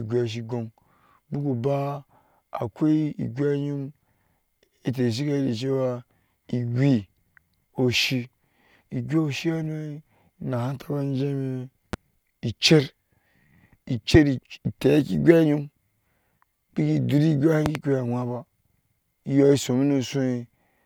igwa shi gon buku ba akwai igwai yɔɔm keke hɛ̃sa da cewa igwɛ oshi igwɛ oshihanu nahɛ taba jeh ichar ichar teki igwa yɔɔm beki dorih igwai han ki kpe wanba iyɔɔ sohom nosuhgwaiyɔɔ